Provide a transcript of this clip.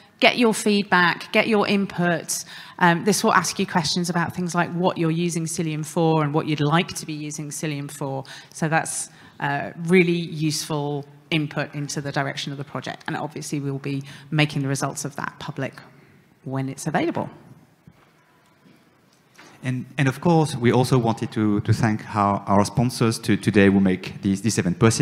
get your feedback, get your input. Um, this will ask you questions about things like what you're using Cilium for and what you'd like to be using Cilium for. So that's uh, really useful input into the direction of the project. And obviously we'll be making the results of that public when it's available. And, and, of course, we also wanted to, to thank our, our sponsors to, today who make this, this, event possible.